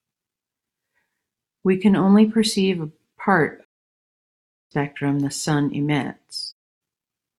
We can only perceive a part spectrum the sun emits.